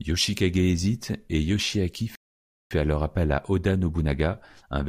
Yoshikage hésite et Yoshiaki fait alors appel à Oda Nobunaga, un